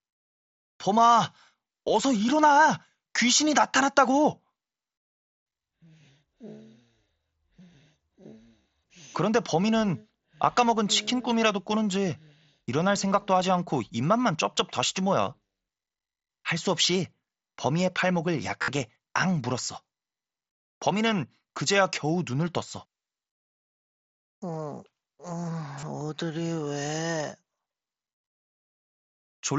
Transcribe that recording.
범아, 어서 일어나! 귀신이 나타났다고! 그런데 범인은 아까 먹은 치킨 꿈이라도 꾸는지 일어날 생각도 하지 않고 입맛만 쩝쩝 다시지 뭐야. 할 수 없이 범이의 팔목을 약하게 앙 물었어. 범인은 그제야 겨우 눈을 떴어. 어, 어, 어들이 왜?